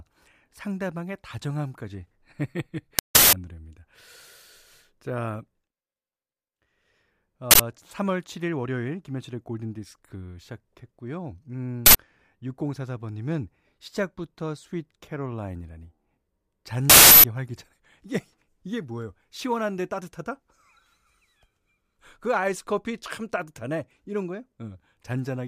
상대방의 다정함까지 노래한 노래입니다. 자, 어, 3월 7일 월요일 김현철의 골든디스크 시작했고요. 음, 6044번님은 시작부터 스윗 캐롤라인이라니 잔잔하게 활기차네요. 이게 이게 뭐예요? 시원한데 따뜻하다? 그 아이스 커피 참 따뜻하네. 이런 거예요? 어, 잔잔하게